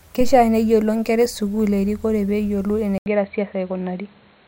Keishia neyiolo nkera e sukuul erikore pee eyiolou enegira siasa akinura